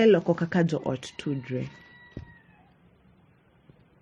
Oseloko kaka joot tudruok,